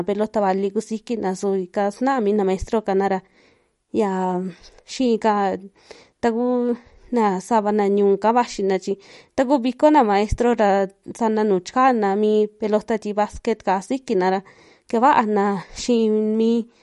pelota vali kusikina su ika suna mina maestro'kana ra yia xii ka takuu na savana ñ'uka vaxina chi taku vikona maestro ra sana nuu chikana mi pelota ti basquet'ka sikina ra kevaana xiin mii